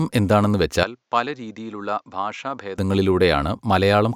എന്താണെന്ന് വെച്ചാൽ പല രീതിയിലുള്ള ഭാഷാഭേദങ്ങളിലൂടെയാണ് മലയാളം